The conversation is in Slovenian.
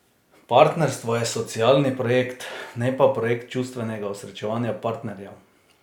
Partnerstvo je socialni projekt, ne pa projekt čustvenega osrečevanja partnerjev.